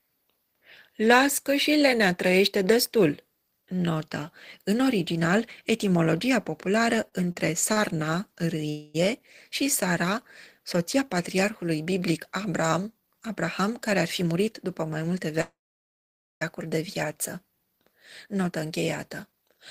Las că și Lenea trăiește destul. Notă. În original, etimologia populară între sarna, râie, și Sara, soția patriarhului biblic Abraham, Abraham care ar fi murit după mai multe veacuri de viață. Notă încheiată.